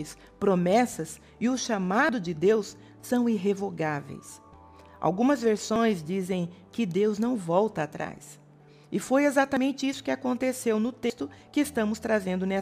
promessas e o chamado de Deus são irrevogáveis. Algumas versões dizem que Deus não volta atrás. E foi exatamente isso que aconteceu no texto que estamos trazendo nessa